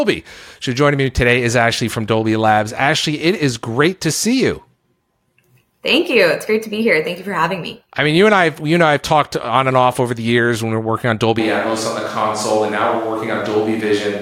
Dolby. So joining me today is Ashley from Dolby Labs. Ashley, it is great to see you. Thank you. It's great to be here. Thank you for having me. I mean, you and I, you and I have talked on and off over the years when we are working on Dolby Atmos on the console, and now we're working on Dolby Vision.